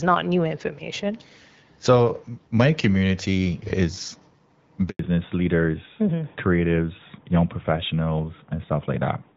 not new information. So my community is business leaders, mm-hmm. creatives, young professionals, and stuff like that.